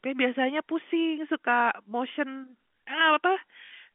FPS biasanya pusing, suka motion eh, apa?